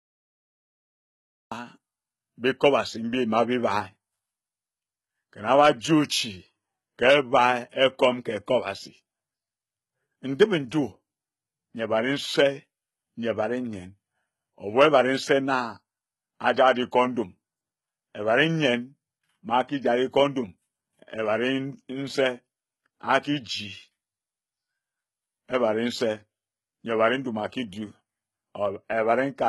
ka ba iko abasi mbi mba bi bae ken aba ji ochi ka ebae ekoom ka iko abasi ndip-e-nju nyi ebare nse nyi ebare nyen ebu ebare nse na ajak aji ko ndum ebare nyen na akij ajikor ndum ebare nse akiji ebare nse ne ebari ndum akiji ebari nkae